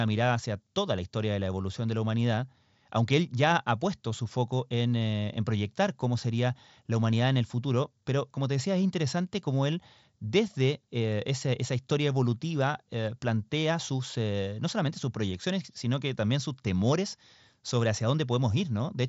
mirada hacia toda la historia de la evolución de la humanidad, aunque él ya ha puesto su foco en, eh, proyectar cómo sería la humanidad en el futuro, pero como te decía, es interesante cómo él desde eh, esa, historia evolutiva eh, plantea sus, no solamente sus proyecciones, sino que también sus temores sobre hacia dónde podemos ir, ¿no? De